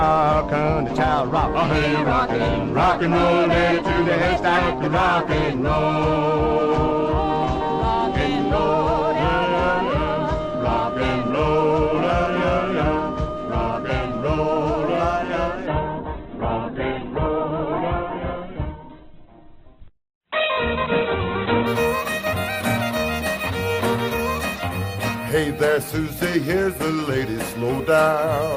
Rock on the child, rock. Oh, hey, rockin'. Rock and roll, to the head stack. Rock and roll. there, Susie, here's the lady, slow down.